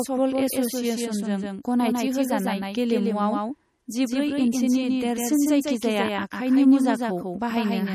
softball एस'सिएशनजों गनायथि होजानाय गेलेमुआव जिब्रै इन्सिनि देरसिन जायखिजाया आखाइनि मुजाखौ बाहायनो